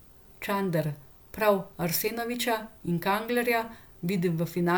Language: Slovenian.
Čander prav Arsenoviča in Kanglerja vidi v